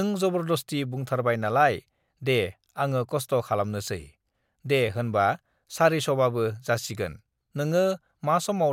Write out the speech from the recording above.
जबरदस्ति बुंथारबाय नालाय दे आङो कस्त' खालामनोसै, दे होनबा सारिस'बाबो जासिगोन, नोङो मा समाव